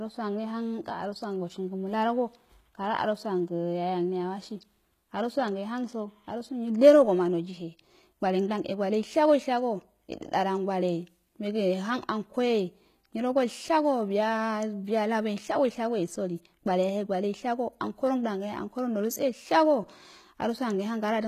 arusuan ka arusuan woshiri gəməla rgo gara arusuamge yayangne awasi arusuan yehanso arusun nyilerogoma nojihe gwalengdan e gwalenashago shago yedadan gwale megayeham ankoye nyir rogoshaga biyu biyu labo en shago hago yesboli gwale yehe gwaleshaso ankorongdan yahe ankoro nultse ishago arusuan yehan gara